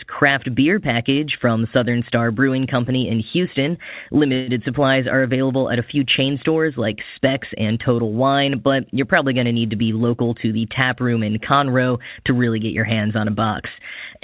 craft beer package from Southern Star Brewing Company in Houston. Limited supplies are available at a few chain stores like Spec's and Total Wine, but you're probably going to need to be local to the tap room in Conroe to really get your hands on a box.